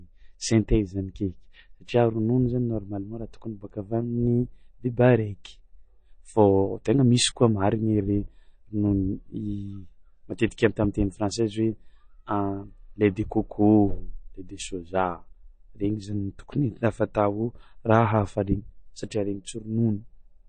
synthèse zany kehiky satria ronono zany normalement raha tokony miboàka avy amin'ny biby araiky fao tegna misy koa marigny ery ronono i matetiky ata am'teny française hoe lait de coco, lait de soja, regny zany tokony entina fatao raha hafa regny satria regny tsy ronono